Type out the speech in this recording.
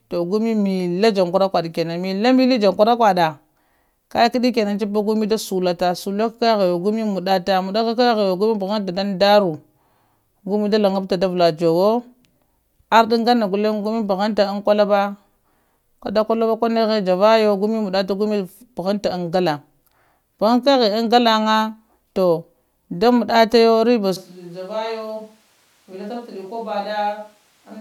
gummi milla jankura kuwaɗa kenaan milla milli jankuara kuwada kakadi kenan da gunmi da sulata, sulabkehiyowo gummi maddata, madda kakacheyo gummi pahanta dan darau gummi da langapta da tabbaga juwo arddi nganede gullenge gummi ɗa pahonta dan kolaɓa kadda kollaba kwandehe javvayow gumm maddatta gummi pahantta an gallan pahankehi an gallanga toh da maddatayowo ribba javayowo vita tapti kobadda